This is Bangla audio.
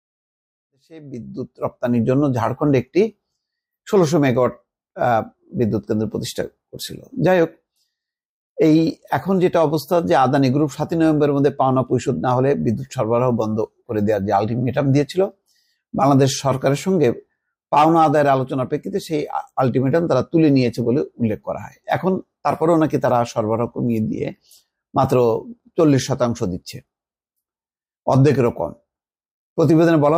পাওয়ার বাংলাদেশে বিদ্যুৎ রপ্তানির জন্য ঝাড়খণ্ড একটি ষোলোশো মেগাওয়াট বিদ্যুৎ কেন্দ্র প্রতিষ্ঠা করছিল যাই হোক এই এখন যেটা অবস্থা যে আদানি গ্রুপ সাতই নভেম্বরের মধ্যে পাওনা পরিশোধ না হলে বিদ্যুৎ সরবরাহ বন্ধ করে দেওয়ার যে আলটিমেটাম দিয়েছিল বাংলাদেশ সরকারের সঙ্গে পাওনা আদায়ের আলোচনার প্রেক্ষিতে সেই আলটিমেটাম তারা তুলে নিয়েছে বলে উল্লেখ করা হয় এখন তারপরেও নাকি তারা সরবরাহ কমিয়ে দিয়ে মাত্র চল্লিশ শতাংশ দিচ্ছে অর্ধেকেরও কম প্রতিবেদনে বলা